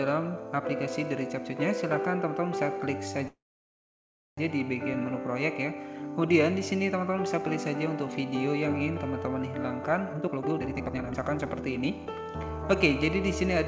dalam aplikasi dari capcutnya, silahkan teman-teman bisa klik saja di bagian menu proyek ya. Kemudian di sini teman-teman bisa pilih saja untuk video yang ingin teman-teman hilangkan untuk logo dari TikToknya. Nah, misalkan seperti ini. Oke, jadi di sini